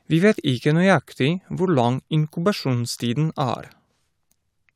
Vi vet ikke nøyaktig hvor lang inkubasjonstiden er.